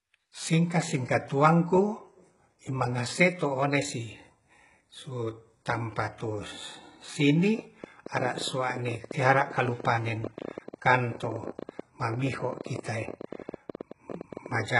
singka-singka tuangku imangase to onesi su tampa tu sini ara sua'ne tiara kalu panen kan to mambiho kite e majadi